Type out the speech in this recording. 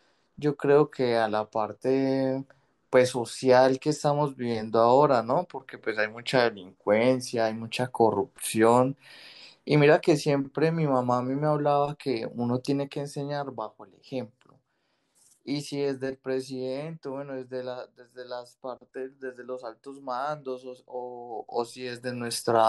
yo creo que a la parte pues social que estamos viviendo ahora, ¿no? Porque pues hay mucha delincuencia, hay mucha corrupción, y mira que siempre mi mamá a mí me hablaba que uno tiene que enseñar bajo el ejemplo. Y si es del presidente, bueno, desde la, desde las partes, desde los altos mandos, o, o, o si es de nuestra,